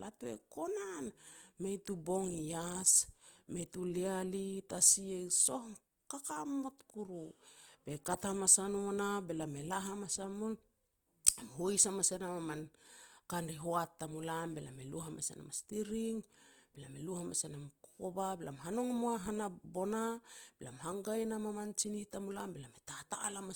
latu e konan mei to bong i ias mei tu leale tasi soh kakamot kuru, be kat hamas e no na be lam e la hamas a mul hois hamas e nam manka ni hoat tamulam, be lam e lu hamas e nam a sitiring, be lam e lu hamas e nam u kokova be lam hanong moa hana bona be lam hanga e nam a man tsinih tamulam, be lam e tatal hamas